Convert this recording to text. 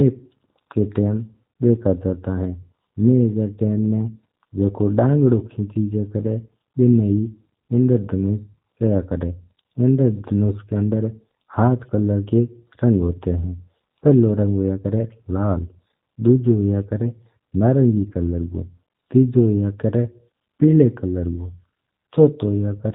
कतीमें देख्यो जाया करा है। मय री टाइम जको डांगड़ू खिजायगा कर है बिना ही इंद्रधनुष केवा है। इंद्रधनुष में सात तरह का रंग होया कर है। पहलो हुआ है लाल। दूजो हुआ नारंगी। तीजो हुआ है पीला रंग रू। चौथो होया कर